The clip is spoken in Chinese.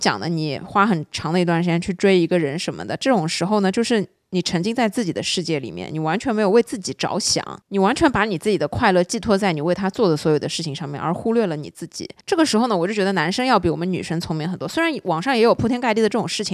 讲的，你花很长的一段时间去追一个人什么的，这种时候呢，就是。你沉浸在自己的世界里面，你完全没有为自己着想，你完全把你自己的快乐寄托在你为他做的所有的事情上面，而忽略了你自己。这个时候呢，我就觉得男生要比我们女生聪明很多。虽然网上也有铺天盖地的这种事情，